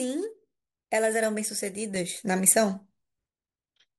elas eram bem-sucedidas na missão.